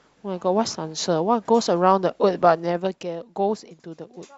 oh my god what's the answer what goes around the wood but never get goes into the wood